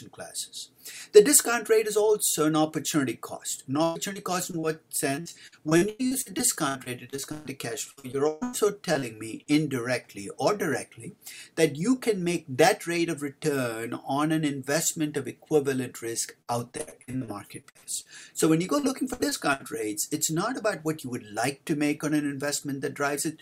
classes. The discount rate is also an opportunity cost. An opportunity cost in what sense? When you use a discount rate to discount a cash flow, you're also telling me indirectly or directly that you can make that rate of return on an investment of equivalent risk out there in the marketplace. So when you go looking for discount rates, it's not about what you would like to make on an investment that drives it,